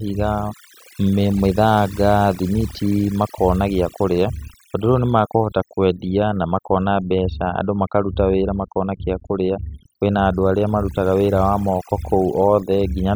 mahiga, mĩthanga, thimiti, makona gĩ kũrĩa, tondũ rĩu nĩ mekũhota kũendia na makona mbeca, andũ makaruta wĩra makona gĩa kũrĩa, kũĩna andũ arĩa marutaga wĩra wa moko kũu othe nginya